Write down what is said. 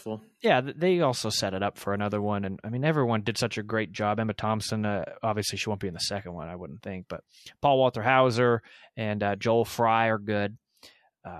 Uh, yeah, they also set it up for another one, and I mean, everyone did such a great job. Emma Thompson, uh, obviously, she won't be in the second one, I wouldn't think, but Paul Walter Hauser and uh, Joel Fry are good. Uh,